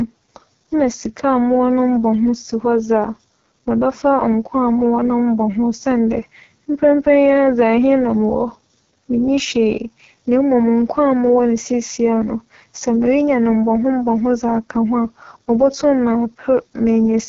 nna sika mowͻ no mbͻho si hͻ dze a, mebɛfa nkwa mowͻ no mbͻho osiandɛ, mprɛmprɛ yi ara dze ahen na mowͻ, minnyi hwee. Na mbom nkwa mowͻ no sesei yi, sɛ merenya no mbͻho mbͻho dze aka ho a, mobotum m'aper enya